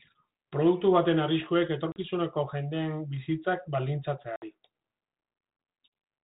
Produktu baten arriskuek etorkizuneko jendeen bizitzak baldintzatzeari.